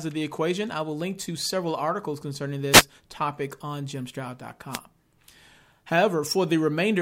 of the equation. I will link to several articles concerning this topic on jimstroud.com. However, for the remainder